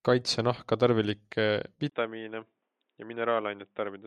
Kaitse nahka tarvilikke vitamiine ja mineraalaineid tarbides.